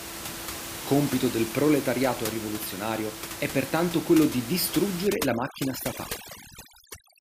Compito del proletariato rivoluzionario è pertanto quello di distruggere la macchina statale.